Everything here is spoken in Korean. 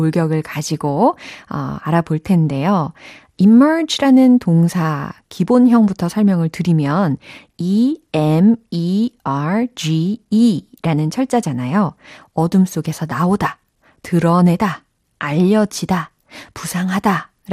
골격을 가지고 어, 알아볼 텐데요. emerge라는 동사 기본형부터 설명을 드리면 e m e r g e라는 철자잖아요. 어둠 속에서 나오다, 드러내다, 알려지다, 부상하다